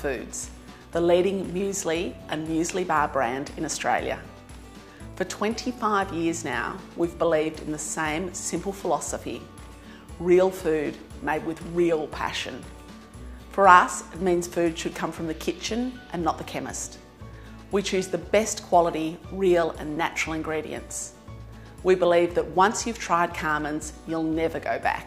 Foods, the leading muesli and muesli bar brand in Australia. For 25 years now, we've believed in the same simple philosophy, real food made with real passion. For us, it means food should come from the kitchen and not the chemist. We choose the best quality, real and natural ingredients we believe that once you've tried Carman's, you'll never go back.